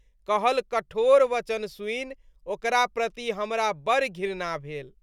कहल कठोर वचन सुनि ओकरा प्रति हमरा बड़ घृणा भेल।